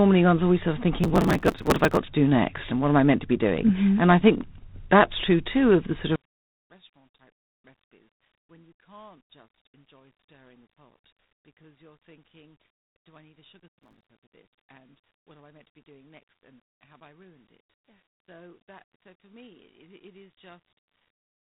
normally one's always sort of thinking, what am I got? What have I got to do next? And what am I meant to be doing? Mm-hmm. And I think that's true too of the sort of restaurant type recipes when you can't just enjoy stirring a pot because you're thinking do I need a sugar thermometer for this? And what am I meant to be doing next? And have I ruined it? Yes. So that so for me, it, it is just